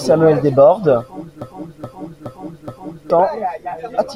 Samuel Debordes, cents Athis-Mons